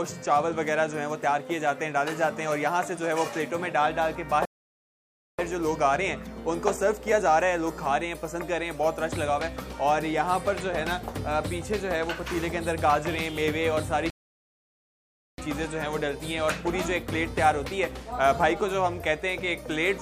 गोश्त चावल वगैरह जो है वो तैयार किए जाते हैं डाले जाते हैं और यहाँ से जो है वो प्लेटों में डाल डाल के बाहर जो लोग आ रहे हैं उनको सर्व किया जा रहा है लोग खा रहे हैं पसंद कर रहे हैं बहुत रश लगा हुआ है और यहाँ पर जो है ना पीछे जो है वो पतीले के अंदर गाजरें मेवे और सारी चीज़ें जो हैं वो डलती हैं और पूरी जो एक प्लेट तैयार होती है भाई को जो हम कहते हैं कि एक प्लेट जो है वो तैयार करें ताकि हमें पता लगे कि क्या साइज़